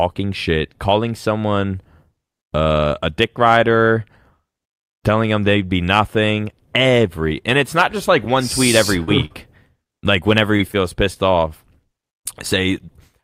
talking shit, calling someone uh, a dick rider, telling them they'd be nothing. Every and it's not just like one tweet every week. Like whenever he feels pissed off, say